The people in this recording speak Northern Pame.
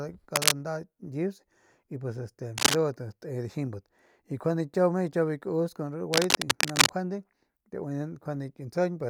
cada nda ñkius pues este ndudat te dijimbat y njuande kiau me kiau biu kaus kun ru raguayet njuande taue nda ki ntsjijiñ